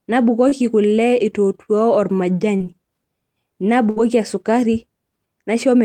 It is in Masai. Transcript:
natpikami majaninabukoki esukari naishi